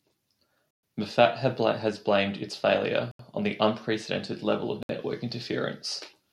Moffat has blamed its failure on an unprecedented level of network interference.